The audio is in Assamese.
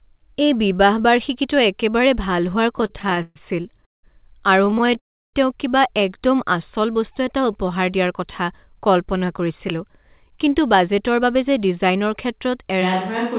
এই বিবাহ বাৰ্ষিকীটো একেবাৰে ভাল হোৱাৰ কথা আছিল আৰু মই তেওঁক কিবা একদম আচল বস্তু এটা উপহাৰ দিয়াৰ কথা কল্পনা কৰিছিলোঁ। কিন্তু বাজেটৰ বাবে যে ডিজাইনৰ ক্ষেত্ৰত এৰা ধৰা কৰিব লাগিব